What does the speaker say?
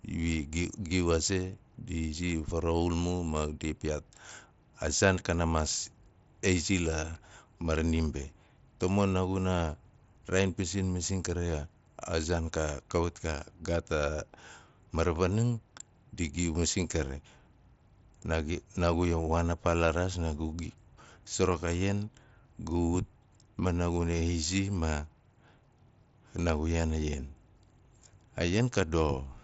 Di piyaat a saan kana maas a izi la maranim be, tomon naaguna raain pizin be a zaan ka, kawat ka gaat a maravaning, di giu masing kari. Naagu gi- aiwaan a paa la raas naagu suruk a ian naagu uf naaguna izi ma naagu suruk a ian. A ian ka doxo,